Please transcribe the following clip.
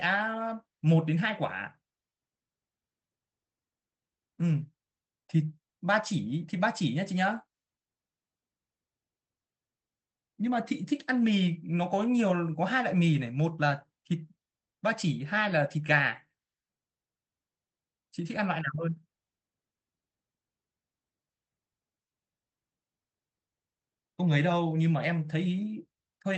sẽ một đến hai quả ừ. thì ba chỉ thì ba chỉ nhá chị nhá nhưng mà thị thích ăn mì nó có nhiều có hai loại mì này một là thịt ba chỉ hai là thịt gà chị thích ăn loại nào hơn không ấy đâu nhưng mà em thấy thôi